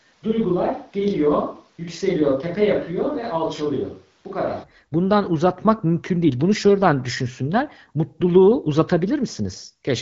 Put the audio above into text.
Duygular geliyor, yükseliyor, tepe yapıyor ve alçalıyor. Bu kadar. Bundan uzatmak mümkün değil. Bunu şuradan düşünsünler. Mutluluğu uzatabilir misiniz? Keşke